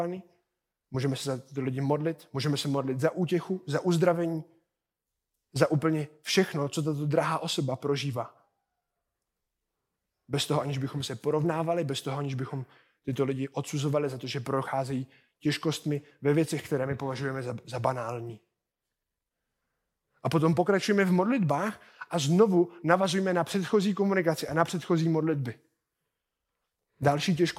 můžeme se za ty lidi modlit, můžeme se modlit za útěchu, za uzdravení, za úplně všechno, co tato drahá osoba prožívá. Bez toho, aniž bychom se porovnávali, bez toho, aniž bychom tyto lidi odsuzovali za to, že procházejí těžkostmi ve věcech, které my považujeme za, za banální. A potom pokračujeme v modlitbách a znovu navazujeme na předchozí komunikaci a na předchozí modlitby. Další těžkou